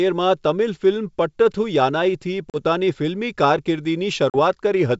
તેરમાં તમિલ ફિલ્મ પટ્ટથુ યાનાઈથી પોતાની ફિલ્મી કારકિર્દીની શરૂઆત કરી